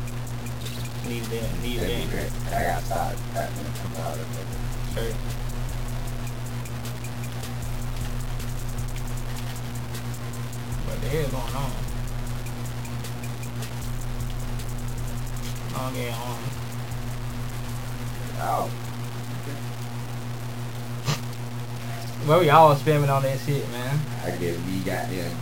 Need it in. I got tired. I got to come out of it. Sure. the hell going on? I'll get on. Oh. Okay. well, we all spamming on that shit, man. I get me goddamn